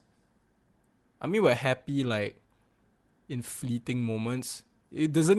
I mean we're happy like in fleeting moments. It doesn't